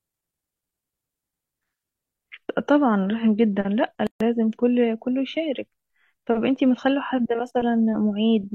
طبعا رحم جدا لا لازم كل كله يشارك طب انتي متخلوا حد مثلا معيد